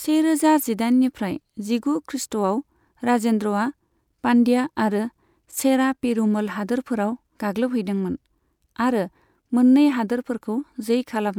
सेरोजा जिदाइननिफ्राय जिगु खृष्ट'आव, राजेन्द्रआ पान्ड्या आरो चेरा पेरुमल हादोरफोराव गाग्लोबहैदोंमोन आरो मोननै हादोरफोरखौ जै खालामनो